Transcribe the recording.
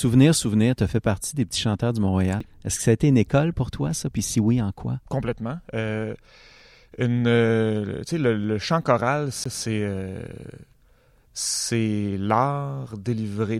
Souvenir, Souvenir, tu fait partie des petits chanteurs du Montréal. Est-ce que ça a été une école pour toi, ça? Puis si oui, en quoi? Complètement. Euh, une, euh, le, chant choral, euh, c'est l'art délivré